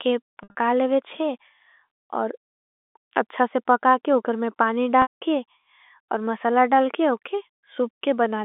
के पका लेवे छे और अच्छा से पका के उकर। में पानी डाल के और मसाला डाल के उके सूप के बना